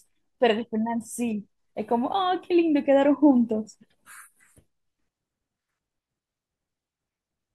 pero al final sí. Es como, oh, qué lindo, quedaron juntos.